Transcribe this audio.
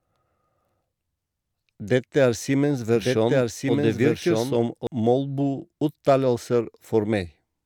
- Dette er Simens versjon og det virker som molbouttalelser for meg.